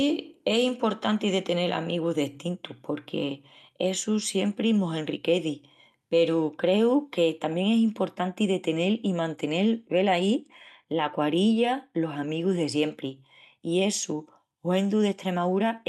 Sí, es emportanti de tenel amigus destintus porque essu siempri mos enriqueci peru creu que tamién es emportanti de tenel i mantenel velaí la quarilla, los amigus de siempri. I essu huendu d'Estremaúra